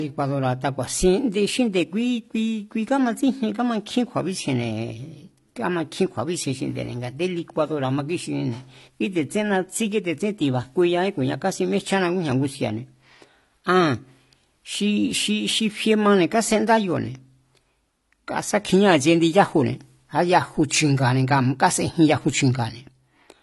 licuadora̱ a̱ta ku̱a̱sin de xínde̱, kui kámatsíjien kámankjín kju̱a̱bítsjiene̱, kámankjín kju̱a̱bítsjien xínde̱ne̱ nga a̱ndé liku̱a̱dora̱ makíxinine̱, kíte̱tsén natsí kíte̱tsén ti̱ba̱jkueyajín ku̱nia kásin míéjchána ngújña̱ nguski̱a̱ne̱. A a̱n xi fiemane̱ kásendá kioba̱ne̱, a̱ sá kjiñá i̱tsie indi yájune̱, sá yaju chi̱nga̱ne̱ nga kásejin yaju chi̱nga̱ne̱,